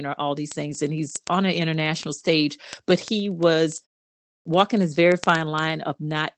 all these things, and he's on an international stage, but he was walking this very fine line of not